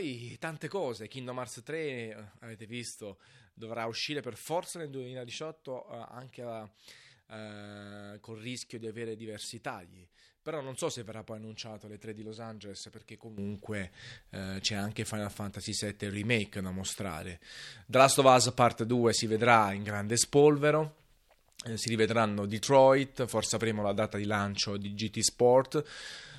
Poi tante cose, Kingdom Hearts 3 eh, avete visto dovrà uscire per forza nel 2018 uh, anche a eh, col rischio di avere diversi tagli. Però non so se verrà poi annunciato alle 3 di Los Angeles perché comunque eh, c'è anche Final Fantasy VII Remake da mostrare. The Last of Us Part 2 si vedrà in grande spolvero. Eh, si rivedranno Detroit, forse avremo la data di lancio di GT Sport,